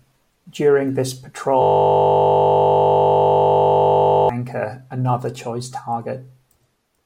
During this patrol, tanker, another choice target.